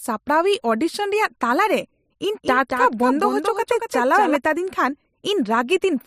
ᱥᱟᱯᱲᱟᱣᱤᱡ ᱚᱰᱤᱥᱚᱱ ᱨᱮᱭᱟᱜ ᱛᱟᱞᱟ ᱨᱮ ᱤᱧ ᱴᱟᱴᱠᱟ ᱵᱚᱱᱫᱚ ᱦᱚᱪᱚ ᱠᱟᱛᱮ ᱪᱟᱞᱟᱣᱮ ᱢᱮᱛᱟᱫᱤᱧ ᱠᱷᱟᱱ ᱤᱧ ᱨᱟᱹᱜᱤᱛᱮᱧ